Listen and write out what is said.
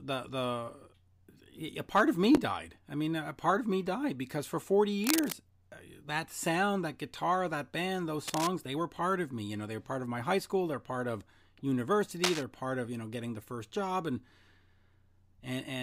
the the a part of me died. I mean, a part of me died because for 40 years, uh, that sound, that guitar, that band, those songs, they were part of me. You know, they were part of my high school, they're part of university, they're part of, you know, getting the first job. And and